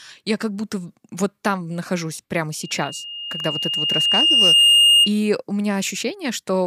я как будто вот там нахожусь прямо сейчас, когда вот это вот рассказываю, и у меня ощущение, что